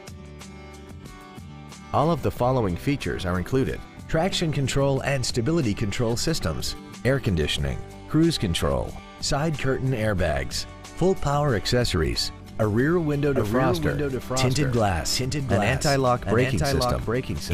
All of the following features are included. Traction control and stability control systems, air conditioning, cruise control, side curtain airbags, full power accessories, a rear window defroster, tinted glass, an anti-lock braking system,